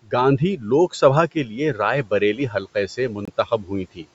گاندھی لوک سبھا کے لیے رائے بریلی حلقہ سے منتخب ہوئی تھیں۔